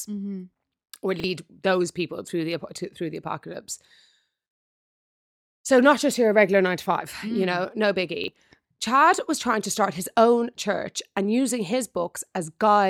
mm-hmm. or lead those people through the to, through the apocalypse. So not just your regular nine to five, mm. you know, no biggie. Chad was trying to start his own church and using his books as guides